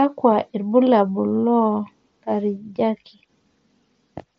kakua irbulabol lo lorijaki?